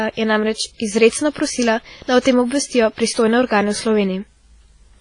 je namreč izrecno prosila, naj o tem obvestijo pristojne organe v Sloveniji.